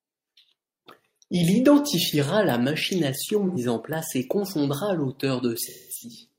Il identifiera la machination mise en place et confondra l'auteur de celle-ci.